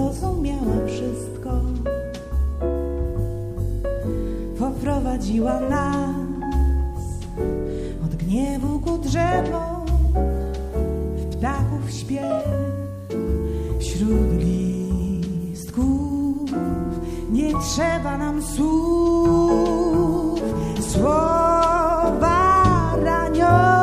zrozumiała wszystko poprowadziła nas od gniewu ku drzewom w ptaków śpiew wśród listków nie trzeba nam słów słowa